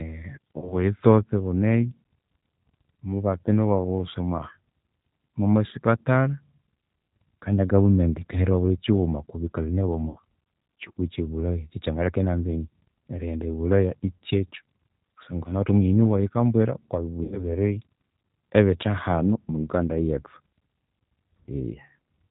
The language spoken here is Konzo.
Obuyitsotse buneyu, omubatsi niwabusa omwamasipatara kandi ne governement yikahiraghu obulikyighuma okwabikalhani abomwakyihugho ekyebulaya. Kyekyangaleka inanza erighenda ebulaya ikyekyu kusangwa nganawithe munyoni wayi eyikambwira okwabibuya ebiriyo ebithe hanu omwa Uganda yethu.